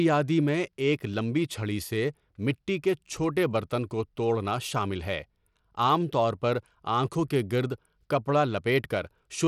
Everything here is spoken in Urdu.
اوریادی میں ایک لمبی چھڑی سے مٹی کے چھوٹے بررتن کو توڑنا شامل ہے، عام طور پر آنکھوں کے گرد کپڑا لپیٹ کر